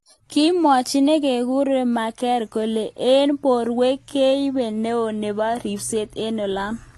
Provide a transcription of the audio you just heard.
Kimwachi nekekure Merker kolu eng borwek kiibe neo nebo ribset eng olotok.